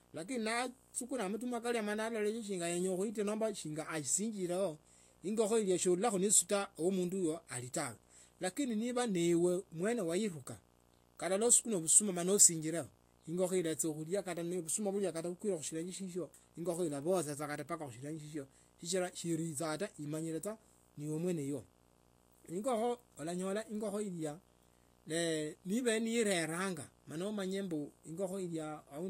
Lakini naasukila matuma kalio naalole shinga yenye khuitikha shingila achisingileo ingokho soonyela neisuta omundi alio tawe lakini niba niwe niwne wainika mala noosukuma busuma nosinjileo ingokho ilachia khulia kata yene kata busuma bube bukwile mushilenge shishyo shikila shiricha ta imanyile tsa nibe mweneyo. Ingokho u lanyola ingokho ilya niba nibenee ne ilaranga mala umanye ingokho ilya aundi